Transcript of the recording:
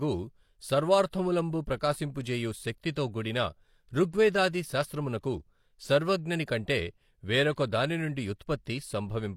సర్వార్థములం బ్రకాశింపజేయు శక్తితో గూడిన ఋగ్వేదాది శాస్త్రమునకు సర్వజ్ఞని కంటె వేరొక దానినుండి యుత్పత్తి సంభవింపదు.